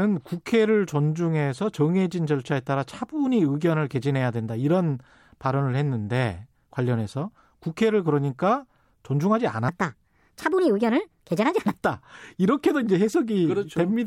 국회를 존중해서 정해진 절차에 따라 차분히 의견을 개진해야 된다 이런 발언을 했는데 관련해서 국회를 그러니까 존중하지 않았다. 차분히 의견을 개진하지 않았다. 이렇게도 이제 해석이 그렇죠. 됩니다.